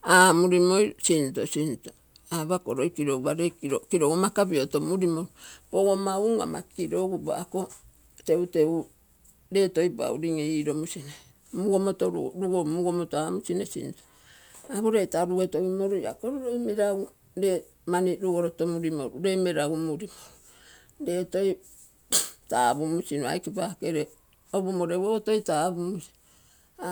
Amulima sinto, sinto apo ako loi kilogupa ree kogomaga piotomulimoi akonma umm ama kilogupa ako tentengu ree toi paurim ilomusine mugomoro amusine sinto apo tee taa rugetokimoru ia koro loi meragu ree mani rugolotoo murimoru ree meragurimoru ree toi tapuu musinu apo